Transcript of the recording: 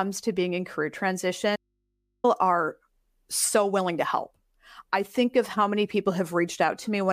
comes to being in career transition, people are so willing to help. I think of how many people have reached out to me when